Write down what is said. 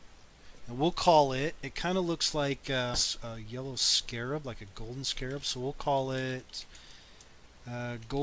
And we'll call it, it kind of looks like um, a, a, yellow scarab, like a golden scarab, so we'll call it uh,